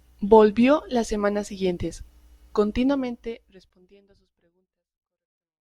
Volvió las semanas siguientes, continuamente respondiendo a sus preguntas correctamente.